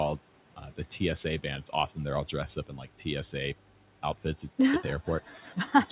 called uh, the TSA band. It's awesome. They're all dressed up in like TSA outfits at, at the airport.